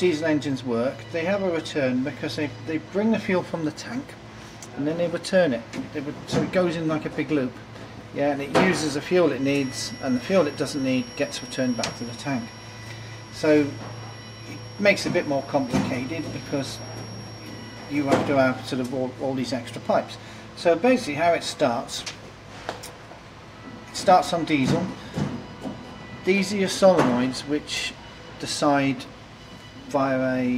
diesel engines work, they have a return because they, they bring the fuel from the tank and then they return it. They, so it goes in like a big loop. Yeah, and it uses the fuel it needs and the fuel it doesn't need gets returned back to the tank. So it makes it a bit more complicated because you have to have sort of all, all these extra pipes. So basically how it starts, it starts on diesel. These are your solenoids which decide via a